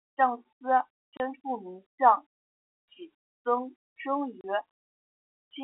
蒋斯千父名蒋祈增生于清